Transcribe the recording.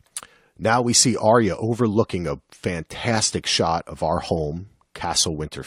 Now we see Arya overlooking a fantastic shot of our home, Castle Winterfell.